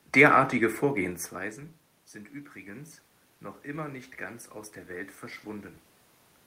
Derartige Vorgehensweisen sind übrigens noch immer nicht ganz aus der Welt verschwunden.